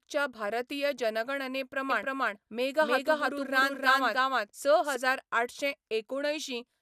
च्या भारतीय जनगणने प्रमाण मेघहातुबुरु रान गांवांत स हजार आठशें एकुणअंयशी